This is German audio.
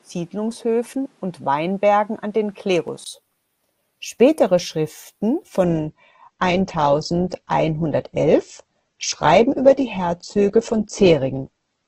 Siedlungshöfen und Weinbergen an den Klerus. Spätere Schriften von 1111 schreiben über die Herzöge von Zeringen.